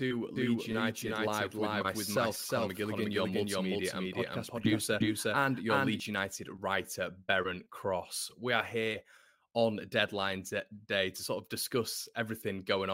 to Leeds United Live with myself, Conor McGilligan, your multimedia and podcast producer, and your Leeds United writer, Beren Cross. We are here on deadline day to sort of discuss everything going